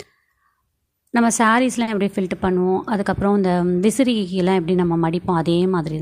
நம்ம சாரீஸ்லாம் எப்படி ஃபில்ட் பண்ணுவோம் அதுக்கப்புறம் இந்த விசிறிலாம் எப்படி நம்ம மடிப்போம் அதே மாதிரி